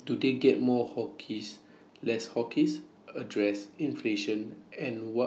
do they get more hawkish less hawkish address inflation and what